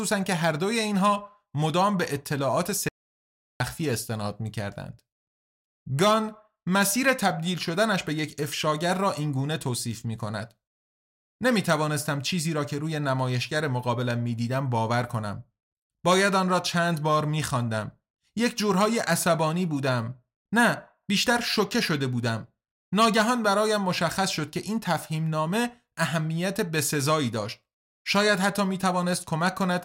که هر دوی اینها مدام به اطلاعات سرویس مخفی استناد می کردند. گان مسیر تبدیل شدنش به یک افشاگر را اینگونه توصیف می کند. نمی توانستم چیزی را که روی نمایشگر مقابلم می دیدم باور کنم. باید آن را چند بار می خاندم. یک جورهای عصبانی بودم. نه، بیشتر شوکه شده بودم. ناگهان برایم مشخص شد که این تفهیم نامه اهمیت بسزایی داشت. شاید حتی می توانست کمک کند